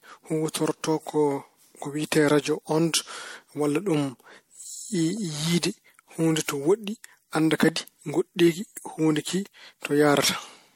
huutorto ko wiyetee rajo ond walla ɗum yiyde huunde to woɗɗi, annda kadi ngoɗɗeeki huunde ki to yahrata.